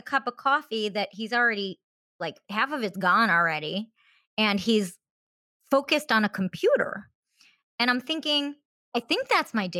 cup of coffee that he's already like half of it's gone already, and he's focused on a computer. And I'm thinking, I think that's my